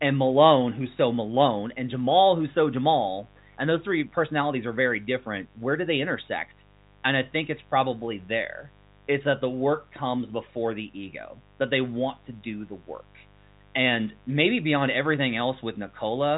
and Malone, who's so Malone, and Jamal, who's so Jamal, and those three personalities are very different. Where do they intersect? And I think it's probably there. It's that the work comes before the ego, that they want to do the work. And maybe beyond everything else with Nikola,